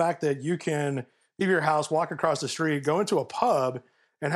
fact that you can leave your house, walk across the street, go into a pub, and